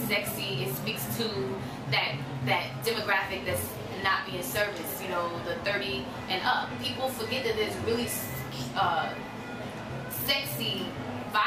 sexy, it speaks to that that demographic that's not being serviced, you know, the 30 and up. People forget that there's really uh, sexy,